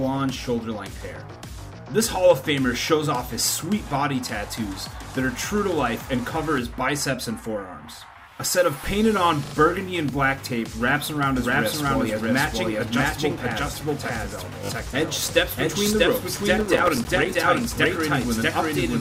blonde shoulder length hair. This Hall of Famer shows off his sweet body tattoos that are true to life and cover his biceps and forearms. A set of painted on burgundy and black tape wraps around his wrist while he has matching adjustable pads to protect his elbow. Edge steps between the ropes, decked out in gray tights decorated with an updated